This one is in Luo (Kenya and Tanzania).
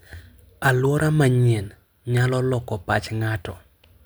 Alwora manyien nyalo loko pach ng'ato.